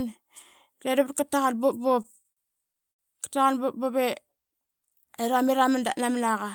de davat qataqan bup bup. Qataqan bup bup i rami raman da naman aqa